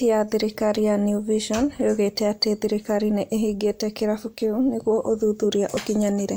ya thirikari ya New Vision yoigĩte atĩ thirikari nĩ ĩhingĩtie kĩrafu kĩu nĩguo ũhuthuria ũkinyanire.